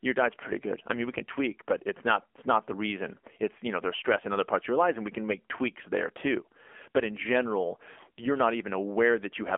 your diet's pretty good. I mean, we can tweak, but it's not it's not the reason. It's you know there's stress in other parts of your lives, and we can make tweaks there too. But in general, you're not even aware that you have